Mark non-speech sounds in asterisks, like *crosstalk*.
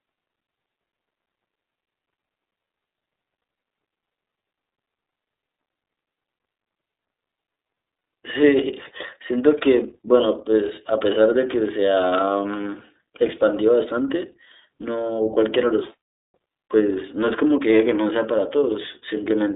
Sí, *laughs* siento que, bueno, pues a pesar de que se ha mm, expandido bastante, no cualquiera lo Pues no es como que diga que no sea para todos, simplemente